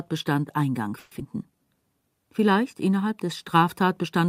Eingang finden. Vielleicht innerhalb des Straftatbestandes